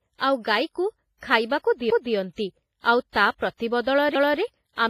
ଆଉ ଗାଈକୁ ଖାଇବାକୁ ଦିଅନ୍ତି ଆଉ ତା' ପ୍ରତିବଦଳରେ